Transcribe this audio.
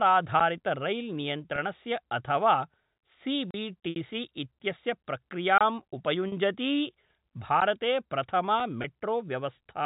संचाराधारितरैल् नियन्त्रणस्य अथवा C B T C इत्यस्य प्रक्रियाम् उपयुञ्जती, भारते प्रथमा मेट्रोव्यवस्था